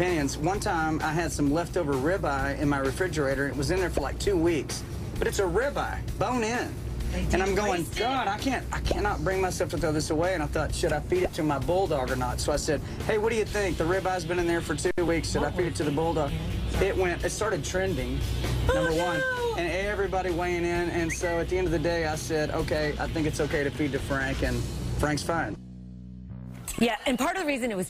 opinions. One time I had some leftover ribeye in my refrigerator. It was in there for like two weeks, but it's a ribeye, bone in. And I'm going, God, I can't, I cannot bring myself to throw this away. And I thought, should I feed it to my bulldog or not? So I said, hey, what do you think? The ribeye's been in there for two weeks. Should I feed it to the bulldog? It went, it started trending, oh, number one. And everybody weighing in. And so at the end of the day, I said, okay, I think it's okay to feed to Frank. And Frank's fine. Yeah, and part of the reason it was